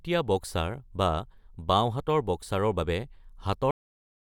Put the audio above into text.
boxer বা বাওঁহাতৰ বক্সাৰৰ বাবে হাতৰ অৱস্থান